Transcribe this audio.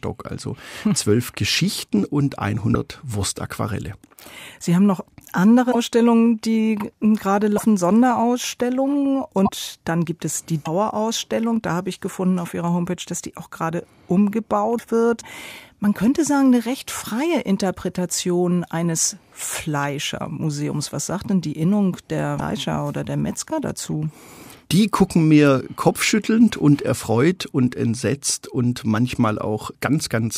Stock. Also hm. zwölf Geschichten und 100 Wurstaquarelle. Sie haben noch andere Ausstellungen, die gerade laufen, Sonderausstellungen. Und dann gibt es die Dauerausstellung. Da habe ich gefunden auf Ihrer Homepage, dass die auch gerade umgebaut wird. Man könnte sagen, eine recht freie Interpretation eines Fleischermuseums. Was sagt denn die Innung der Fleischer oder der Metzger dazu? Die gucken mir kopfschüttelnd und erfreut und entsetzt und manchmal auch ganz, ganz,